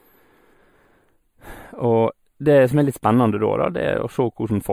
Og det som er litt spennende da, da, det er å sjå kossen